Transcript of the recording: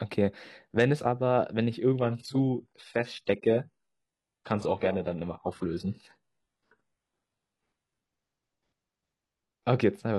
Okay. Wenn es aber, wenn ich irgendwann zu feststecke, kannst du auch gerne dann immer auflösen. Okay, zwei